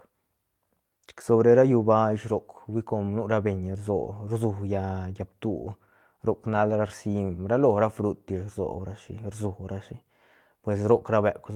chic sobre ra llúba ish roc hui com nu ra beñ rso rsu llaä-llaä ptú roc nal ra rsim ralo ra frut ish rsoob ra shi rsu ra shi pues roc ra beuk